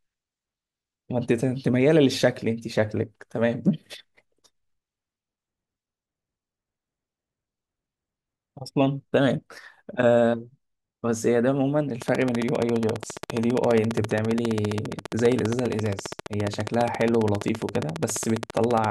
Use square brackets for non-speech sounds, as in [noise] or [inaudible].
ما أنت أنت ميالة للشكل أنت شكلك تمام [laughs] أصلا تمام آه، بس هي ده عموما الفرق بين اليو اي واليو اكس اليو اي انت بتعملي زي الازازه الازاز هي شكلها حلو ولطيف وكده بس بتطلع